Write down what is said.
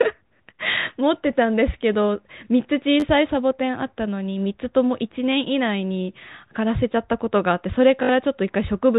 持ってたんですけど、3つ小さいサボテンあったのに、3つとも1年以内に枯らせちゃったことがあって、それからちょっと一回植